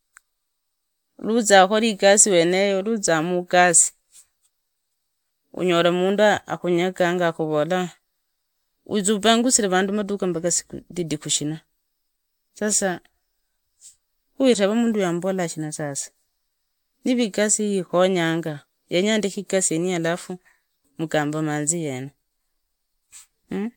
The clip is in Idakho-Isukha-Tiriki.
ruuza mugooi unyoro mundu akhunyekoge akhuvola wiza ubongusire vandu maduka mpaka vidiku shina. Sasa khuireva mundu uyu akhuvola shina sasa niva igasi iyi ikhonyonga yenya ndekhe igasi yeneyi alafu mugamba ma nzicna mmh